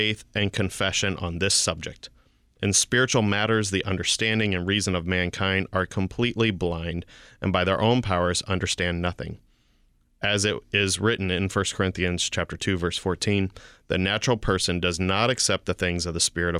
faith, and confession on this subject. In spiritual matters, the understanding and reason of mankind are completely blind, and by their own powers understand nothing. As it is written in 1 Corinthians chapter 2 verse 14, the natural person does not accept the things of the spirit of